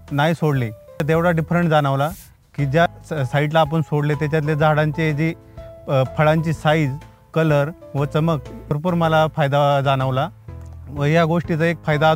नाही सोडले याच्यात एवढा डिफरंट जाणवला की ज्या साईडला आपण सोडले त्याच्यातले झाडांचे जी फळांची साईज कलर व चमक भरपूर मला फायदा जाणवला व या गोष्टीचा एक फायदा